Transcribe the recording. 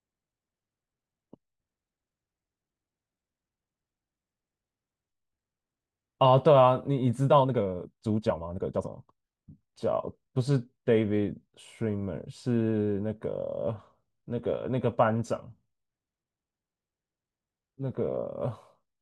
哦，对啊，你你知道那个主角吗？那个叫什么？叫不是 David Schwimmer，是那个那个那个班长，那个